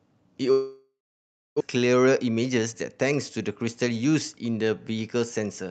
it clearer images thanks to the crystal used in the vehicle's sensor